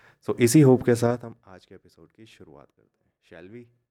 सो so, इसी hope के साथ हम आज के एपिसोड की शुरुआत करते हैं शैलवी